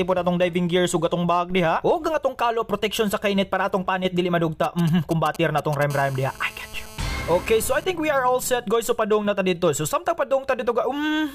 pod atong diving gear ug atong bag diha. Og ang atong kalo protection sa kainit para atong panit dili madugta. Mhm, kumbatir na atong rem-rem diha. I get you. Okay, so I think we are all set guys. So padung na ta dito. So samtang padung ta dito ga um